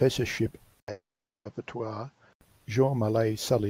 professorship at Conservatoire, Jean Mounet-Sully